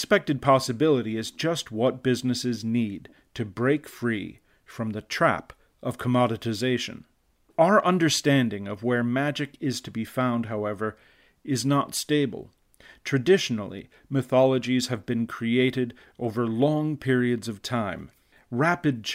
unexpected possibility is just what businesses need to break free from the trap of commoditization. Our understanding of where magic is to be found, however, is not stable. Traditionally, mythologies have been created over long periods of time. Rapid